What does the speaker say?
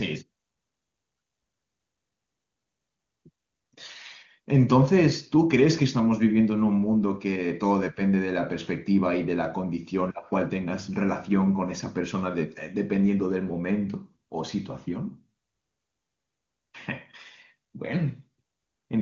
Sí, sí. Entonces, ¿tú crees que estamos viviendo en un mundo que todo depende de la perspectiva y de la condición la cual tengas relación con esa persona de- eh, dependiendo del momento o situación? Bueno,